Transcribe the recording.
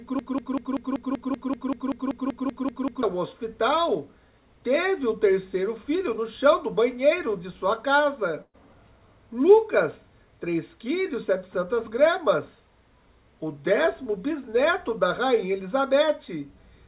ao hospital, teve o terceiro filho no chão do banheiro de sua casa. Lucas, 3 quilos 700 gramas. O décimo bisneto da rainha Elizabeth,